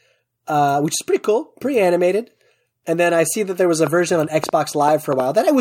uh, which is pretty cool, pretty animated. And then I see that there was a version on Xbox Live for a while. That it